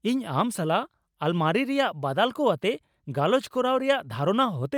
ᱤᱧ ᱟᱢ ᱥᱟᱞᱟᱜ ᱟᱞᱢᱟᱨᱤ ᱨᱮᱭᱟᱜ ᱵᱟᱫᱟᱞ ᱠᱚ ᱟᱛᱮ ᱜᱟᱞᱚᱪ ᱠᱚᱨᱟᱣ ᱨᱮᱭᱟᱜ ᱫᱷᱟᱨᱚᱱᱟ